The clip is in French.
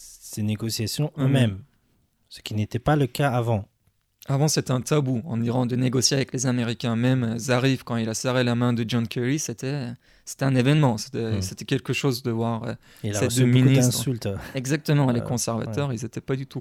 négociations eux-mêmes, ce qui n'était pas le cas avant. Avant, c'était un tabou en Iran de négocier avec les Américains. Même Zarif, quand il a serré la main de John Kerry, c'était c'était un événement, c'était hmm. quelque chose de voir euh, il Exactement, les euh, conservateurs, ils n'étaient pas du tout